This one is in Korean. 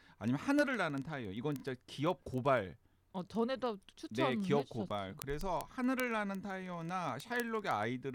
아니면 하늘을 나는 타이어 이건 진짜 기업 고발 어, 전에도 추천 네, 기업 고발. 그래서 하늘을 나는 타이어나 샤일록의 아이들을